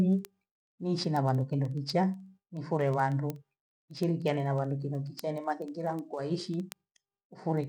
niishi na bhanu kindo kichaa, nifule vandu, nishirikiane na vandu kindo kichaa ni mazingira yangu kwa ishi, ufule